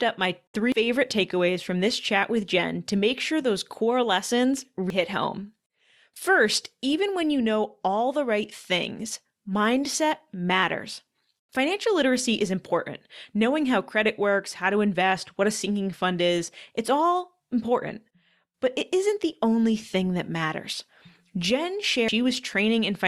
up my three favorite takeaways from this chat with Jen to make sure those core lessons really hit home. First, even when you know all the right things, mindset matters. Financial literacy is important. Knowing how credit works, how to invest, what a sinking fund is, it's all important. But it isn't the only thing that matters. Jen shared she was training in